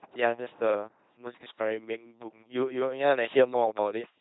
ya that's the most inspiring book you you want to hear more about it